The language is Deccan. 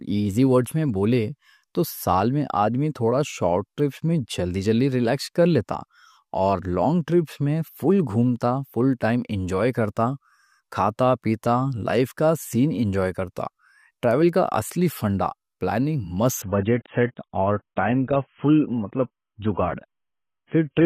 ایزی ورڈ میں بولے تو، سال میں آدمی تھوڑا شارٹ ٹرپ میں جلدی جلدی ریلیکس کر لیتا، اور لانگ ٹرپ میں فل گھومتا، فل ٹائم انجوائے کرتا، کھاتا پیتا، لائف کا سین انجوائے کرتا۔ ٹریول کا اصلی فنڈا: پلاننگ، بس بجٹ سیٹ، اور ٹائم کا فل جگاڑ، پھر